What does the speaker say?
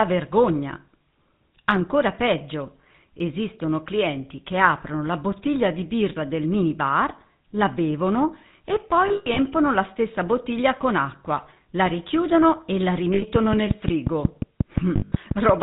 vergogna. Ancora peggio, Esistono clienti che aprono la bottiglia di birra del minibar, la bevono e poi riempono la stessa bottiglia con acqua, la richiudono e la rimettono nel frigo. Hm, roba